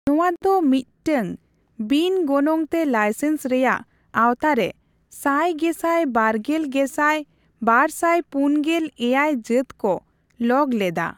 ᱱᱚᱣᱟ ᱫᱚ ᱢᱤᱫᱴᱟᱝ ᱵᱤᱱ ᱜᱚᱱᱚᱝᱛᱮ ᱞᱟᱭᱥᱮᱱᱥ ᱨᱮᱭᱟᱜ ᱟᱣᱛᱟᱨᱮ ᱥᱟᱭ ᱜᱮᱥᱟᱭ ᱵᱟᱨᱜᱮᱞ ᱜᱮᱥᱟᱭ ᱵᱟᱨᱥᱟᱭ ᱯᱩᱱᱜᱮᱞ ᱮᱭᱟᱭ ᱡᱟᱹᱛ ᱠᱚ ᱞᱚᱜ ᱞᱮᱫᱟ ᱾